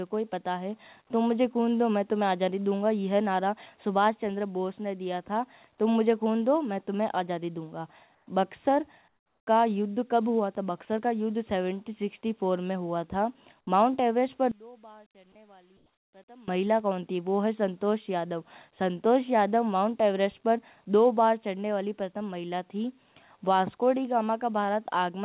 को ही पता है तुम मुझे खून दो मैं तुम्हें आज़ादी दूँगा यह नारा सुभाष चंद्र बोस ने दिया था तुम मुझे खून दो मैं तुम्हें आज़ादी दूँगा बक्सर का युद्ध कब हुआ था बक्सर का युद्ध सिक्सटी फोर में हुआ था माउंट एवरेस्ट पर दो बार चढ़ने वाली प्रथम महिला कौन थी वो है संतोष यादव संतोष यादव माउंट एवरेस्ट पर दो बार चढ़ने वाली प्रथम महिला थी वास्को डिगामा का भारत आगमन